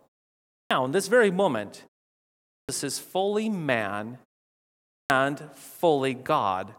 now, in this very moment, Jesus is fully man and fully God